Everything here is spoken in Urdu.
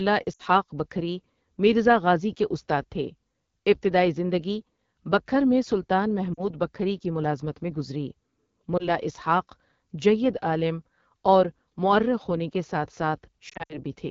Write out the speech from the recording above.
مُلا اسحٰاق بکھری میرزا غازی کے استاد تھے، ابتدائی زندگی بکھر میں سلطان محمود بکھری کی ملازمت میں گذری ملا اسحٰاق جید عالم اور مورخ ہونے کے ساتھ ساتھ شاعر بھی تھے ۔